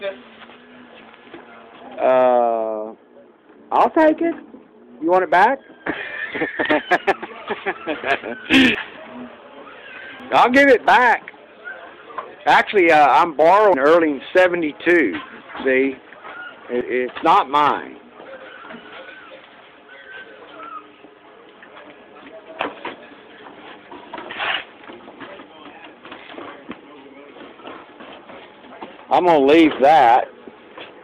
it? Uh, I'll take it. You want it back? I'll give it back. Actually, uh, I'm borrowing Erling 72. See? It, it's not mine. I'm gonna leave that.